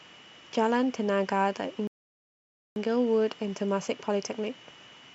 Jalan Tenaga The Inglewood and Temasek Polytechnic